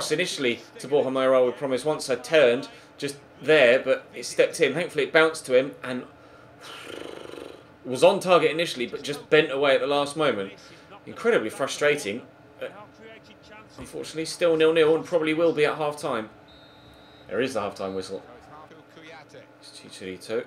initially to Borja Mayoral with Promes. Once I turned, just there, but it stepped in. Thankfully, it bounced to him and was on target initially, but just bent away at the last moment. Incredibly frustrating. Uh, unfortunately, still nil-nil and probably will be at half-time. There is the half-time whistle. It's Chicharito.